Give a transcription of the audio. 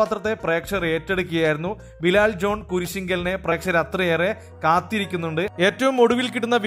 പ്രേക്ഷകർ ഏറ്റെടുക്കുകയായിരുന്നു ബിലാൽ ജോൺ കുരിശിങ്കലിനെ പ്രേക്ഷകർ അത്രയേറെ കാത്തിരിക്കുന്നുണ്ട് ഏറ്റവും ഒടുവിൽ കിട്ടുന്ന